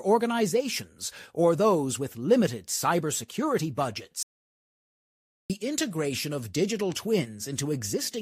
organizations or those with limited cybersecurity budgets. the integration of digital twins into existing